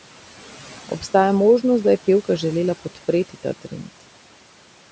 Obstaja možnost, da je pevka želela podpreti ta trend.